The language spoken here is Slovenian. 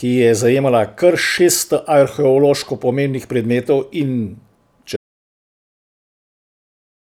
ki je zajemala kar šeststo arheološko pomembnih predmetov in čez